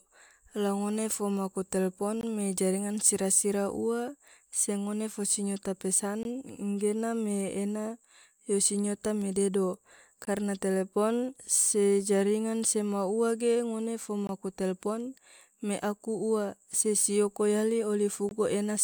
la ngone fo maku telpon me jaringan sira sira ua, se ngone fo sinyo pesan geena me ena yo sinyota me dedo. karna telepon se jaringan sema ua ge ngone fo maku telpon me aku ua, se sioko yali oli fugu ena